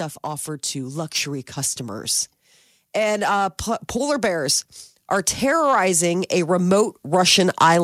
stuff offered to luxury customers. And uh, polar bears are terrorizing a remote Russian